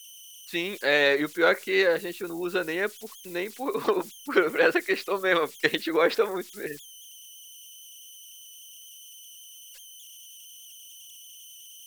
Sim, é, e o pior é que a gente não usa nem, é por, nem por, por essa questão mesmo, porque a gente gosta muito mesmo.